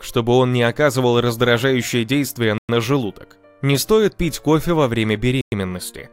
чтобы он не оказывал раздражающее действие на желудок. Не стоит пить кофе во время беременности